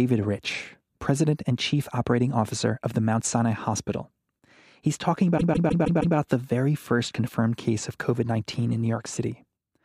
David Reich, president and chief operating officer of the Mount Sinai Hospital. He's talking about the very first confirmed case of COVID 19 in New York City.